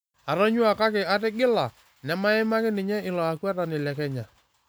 Atonyua kake atigila'' naimaki ninye ilo akwetani le kenya.